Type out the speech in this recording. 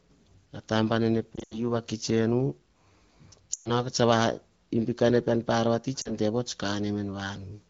ataba nene pe u vakits enu. Oyia tsa imbi kaiene peara pe